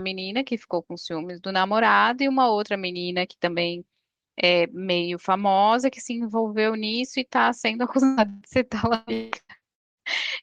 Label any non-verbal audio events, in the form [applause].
menina que ficou com ciúmes do namorado e uma outra menina que também é meio famosa que se envolveu nisso e tá sendo [laughs] acusada de ser talarica.